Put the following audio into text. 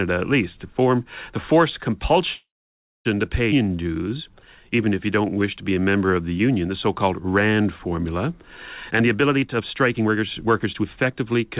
at least. The, form, the force compulsion to pay union dues, even if you don't wish to be a member of the union, the so called RAND formula, and the ability to, of striking workers, workers to effectively